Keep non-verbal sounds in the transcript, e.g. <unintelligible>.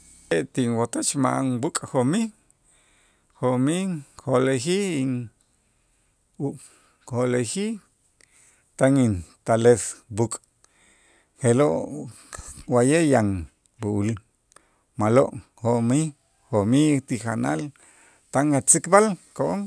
<unintelligible> tinwotoch ma'an b'äk' jo'mij jo'mij jo'lejij in u jo'lejij tan intales b'äk' je'lo' wa'ye' yan b'u'ul ma'lo' jo'mij jo'mij ti janal tan atzikb'al ko'on